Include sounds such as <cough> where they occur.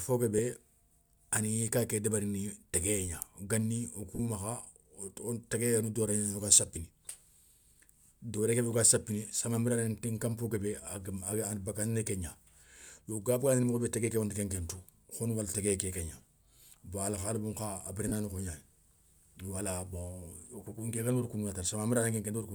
fo guébé a ni kaké débérini, téguéyé gna gani, wokoumakha téguéyé a do doré gnani wo ga sapini. doré kébé woga sapini, samba nbirané kan npo guébé a na bagandini kégna, yo ga bagandini nokhou bé téguéyé ké wonta ken nke ntou khona wala téguéyé ké kégna. Bon alkhalibou nkha a biréna nokho gnayi, <hesitation> wala bon nké kenda wori koundou gna ta samba nbirané nké ndi wori